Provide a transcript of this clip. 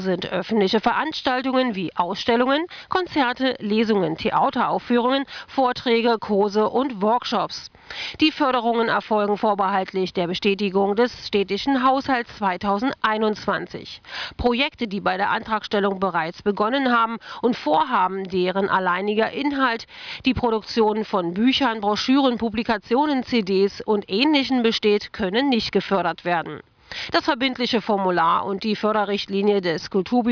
sind öffentliche Veranstaltungen wie Ausstellungen, Konzerte, Lesungen, Theateraufführungen, Vorträge, Kurse und Workshops. Die Förderungen erfolgen vorbehaltlich der Bestätigung des städtischen Haushalts 2021. Projekte, die bei der Antragstellung bereits begonnen haben und Vorhaben, deren alleiniger Inhalt die Produktion von Büchern, Broschüren, Publikationen, CDs und Ähnlichem besteht, können nicht gefördert werden. Das verbindliche Formular und die Förderrichtlinie des Kulturbüros